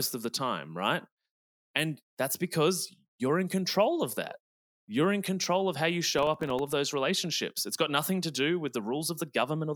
of the time, right? And that's because you're in control of that. You're in control of how you show up in all of those relationships. It's got nothing to do with the rules of the government or